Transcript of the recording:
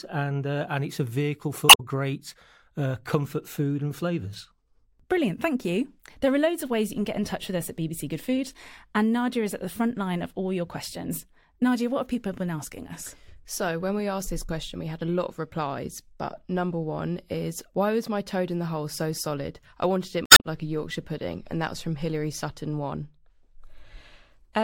and uh, and it's a vehicle for great uh, comfort food and flavours. Brilliant, thank you. There are loads of ways you can get in touch with us at BBC Good Food, and Nadia is at the front line of all your questions. Nadia, what have people been asking us? So, when we asked this question, we had a lot of replies, but number one is Why was my toad in the hole so solid? I wanted it like a Yorkshire pudding, and that was from Hilary Sutton 1.